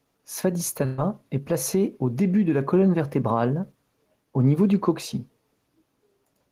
Svādhiṣṭhāna est placé au début de la colonne vertébrale, au niveau du coccyx.